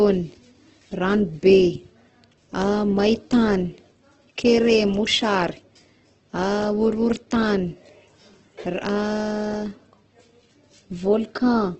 ragnobe, maitagny, kere mosary, horohon-tagny, volcan.